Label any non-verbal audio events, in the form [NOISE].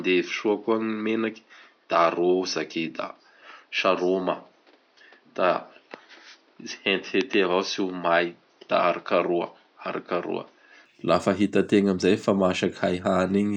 mandevy soa koa gny menaky! [NOISE] Da arotsaky i [NOISE] da saroma, [NOISE] da [NOISE] hentihentea avao tsy ho may, da harokaroha, harokaroha. Lafa hitategna amin'izay fa masaky fa hay hany igny,